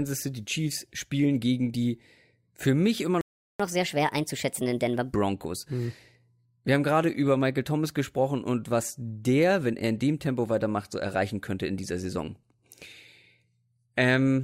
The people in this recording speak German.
Kansas City Chiefs spielen gegen die für mich immer noch sehr schwer einzuschätzenden Denver Broncos. Mhm. Wir haben gerade über Michael Thomas gesprochen und was der, wenn er in dem Tempo weitermacht, so erreichen könnte in dieser Saison. Ähm,